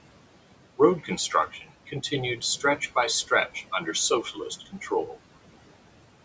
Road construction continued stretch by stretch under socialist control.